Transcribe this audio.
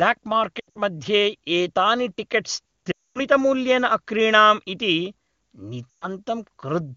black market मध्ये एतानि tickets त्रिगुणितमूल्येन अक्रीणाम् इति नितान्तं क्रुद्धः